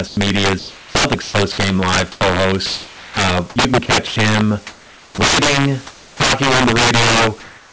Media's Celtics Post Game Live co host. Uh, you can catch him writing, talking on the radio,